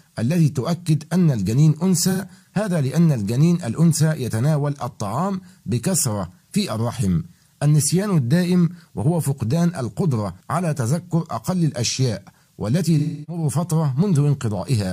التي تؤكد أن الجنين أنثى هذا لأن الجنين الأنثى يتناول الطعام بكثرة في الرحم النسيان الدائم وهو فقدان القدرة على تذكر أقل الأشياء والتي فترة منذ انقضائها